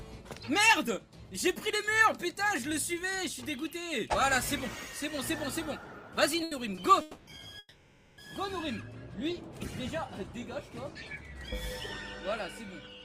Merde j'ai pris les murs, putain, je le suivais, je suis dégoûté. Voilà, c'est bon, c'est bon, c'est bon, c'est bon. Vas-y Nourim, go Go Nourim Lui, déjà, dégage toi Voilà, c'est bon.